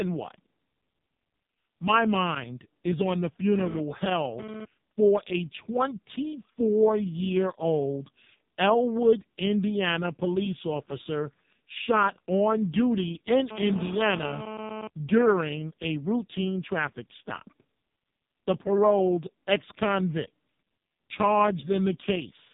what? My mind is on the funeral held for a 24 year old Elwood, Indiana police officer shot on duty in Indiana during a routine traffic stop. The paroled ex convict charged in the case